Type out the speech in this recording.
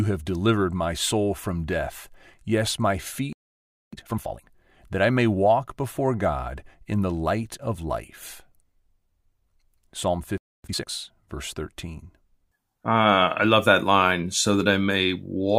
have delivered my soul from death, yes, my feet from falling, that I may walk before God in the light of life. Psalm 56, verse 13. Uh, I love that line, so that I may walk